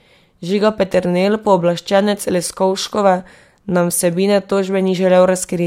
Žiga Peternel, pooblaščenec Leskovškove, nam vsebine tožbe ni želel razkriti.